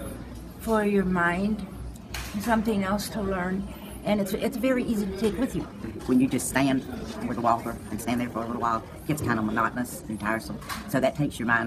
for your mind. Something else to learn and it's it's very easy to take with you. Mm-hmm. When you just stand with the walker and stand there for a little while, it gets kind of monotonous and tiresome. So that takes your mind